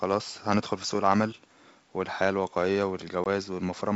خلاص هندخل في سوق العمل والحياه الواقعيه والجواز والمفرمه